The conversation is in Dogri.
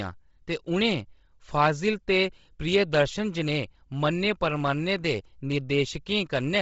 ते उʼनें फाज़िल ते प्रियदर्शन जनेह् मन्ने-परमन्ने दे निर्देशकें कन्नै